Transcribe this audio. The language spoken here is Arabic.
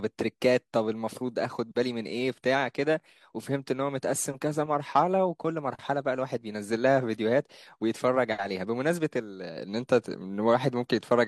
التريكات طب المفروض اخد بالي من ايه بتاع كده وفهمت ان هو متقسم كذا مرحلة وكل مرحلة بقى الواحد بينزل لها فيديوهات ويتفرج عليها بمناسبة ال... ان انت ت- ان الواحد ممكن يتفرج